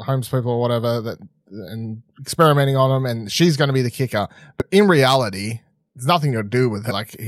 homeless people or whatever that and experimenting on him, and she's going to be the kicker. But in reality, there's nothing to do with Like